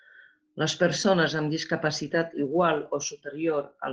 Les persones amb discapacitat igual o superior al